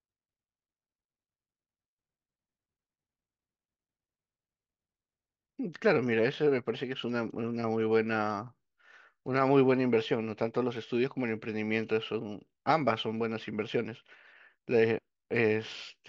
Claro, mira, eso me parece que es una, una muy buena, una muy buena inversión, ¿no? Tanto los estudios como el emprendimiento son, ambas son buenas inversiones. Le- este,